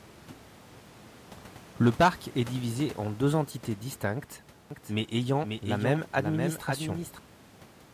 Le parc est divisé en deux entités distinctes, mais ayant la même administration.